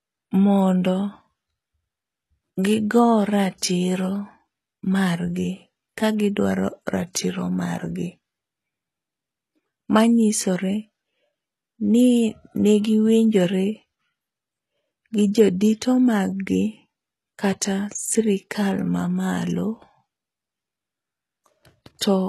mondo gigo ratiro margi kagidwaro ratiro margi, manyisore ni nigi winjore gi jodito maggi kata sirikal mamalo, to